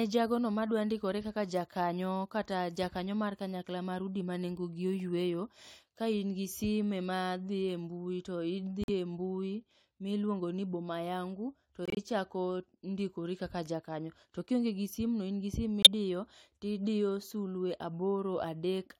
jagono madwa ndikore kaka jakanyo kata jakanyo mar kanyakla mar udi manengogi oyweyo. Ka ingi sime madhie mbui to idhie mbui miluongini boma yangu to ichako ndikori kaka jakanyo. To kiongiegi gi simno ingi sim midiyo tidiyo sulwe aboro adek